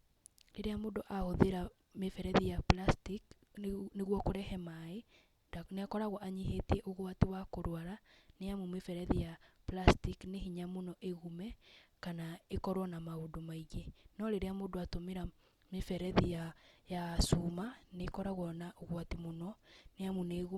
Rĩrĩa mũndũ ahũthĩra mĩberethi ya plastic nĩguo kũrehe maaĩ nĩ akoragwo anyihĩtie ũgwati wa kũrwara nĩ amu mĩberethi ya plastic nĩ hinya mũno ĩgume kana ĩkorwo na maũndũ maingĩ. No rĩrĩa mũndũ atũmĩra mĩberethi ya cuma nĩ ĩkoragwo na ũgwati muno nĩ amu nĩ